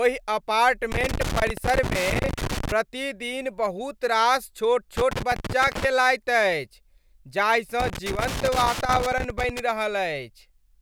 ओहि अपार्टमेंट परिसरमे प्रतिदिन बहुत रास छोट छोट बच्चा खेलाइत अछि, जाहिसँ जीवन्त वातावरण बनि रहल अछि।